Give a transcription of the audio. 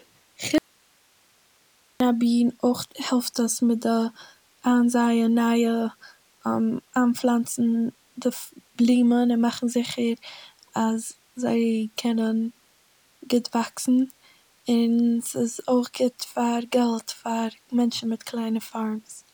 חוץ א בין אויך העלפט עס מיט די.. איינזייען נייע.... איינפלאנצןע די פ בלימן און מאכן זיכער אז זיי קענען גוט וואקסען און ס'איז אויך גוט פאר געלט פאר מענטשען מיט קליינע פארמס.